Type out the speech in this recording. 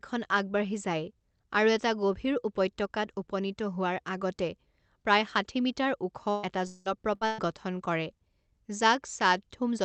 নদীখন আগবাঢ়ি যায়, আৰু এটা গভীৰ উপত্যকাত উপনীত হোৱাৰ আগতে প্ৰায় ষাঠি মিটাৰ ওখ এটা জলপ্ৰপাত গঠন কৰে যাক শ্বাদথুম